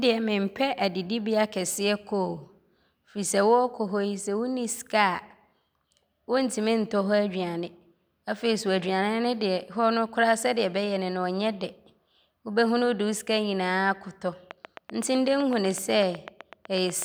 Ndeɛ mempɛ adidibea kɛseɛ kɔ o firi sɛ wɔɔkɔ hɔ yi sɛ wonni sika a, wɔntim ntɔ hɔ aduane. Afei so aduane no ne deɛ, hɔ no sɛdeɛ bɛyɛ ne ne koraa no, ɔnyɛ dɛ. Wobɛhu ne wode wo sika nyinaa akɔtɔ nti ndeɛ nhu ne sɛ ɔyɛ